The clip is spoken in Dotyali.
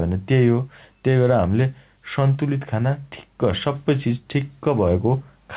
भने तेइ हो । तेइ भएर हमीले सन्तुलित खाना ठिक्क सप्पैचिज ठिक्क भएको